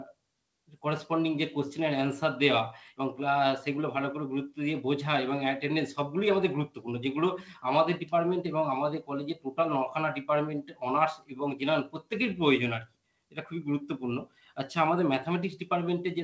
corresponding যে কোশ্চেনের answer দেওয়া এবং সেগুলো ভালো করে গুরুত্ব দিয়ে বোঝা এবং অ্যাটেন্ডেন্স সবগুলোই আমাদের গুরুত্বপূর্ণ যেগুলো আমাদের ডিপার্টমেন্ট এবং আমাদের কলেজে টোটাল নখানা ডিপার্টমেন্ট অনার্স এবং জেনারেল প্রত্যেকের প্রয়োজন আর কি এটা খুবই গুরুত্বপূর্ণ আচ্ছা আমাদের ম্যাথামেটিক্স ডিপার্টমেন্টে